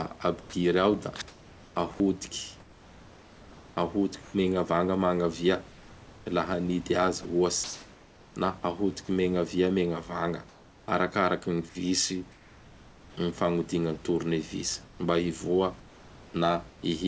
apidiry ao; da ahodiky, ahodiky megnavagna magnavia laha hanidy azy ohatsy na ahodiky meñavia megnavagna. Arakarakin'gny visy, gny fagnodigna gny tournevisy, mba hivoha na